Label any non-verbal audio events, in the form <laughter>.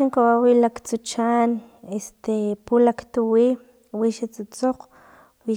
kawau laktsu chaan <hesitation> pulaktu wi wi xa tsutsok wi